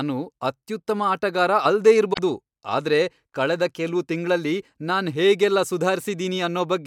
ನಾನು ಅತ್ಯುತ್ತಮ ಆಟಗಾರ ಅಲ್ದೇ ಇರ್ಬಹುದು ಆದ್ರೆ ಕಳೆದ ಕೆಲ್ವು ತಿಂಗ್ಳಲ್ಲಿ ನಾನ್ ಹೇಗೆಲ್ಲ ಸುಧಾರ್ಸಿದೀನಿ ಅನ್ನೋ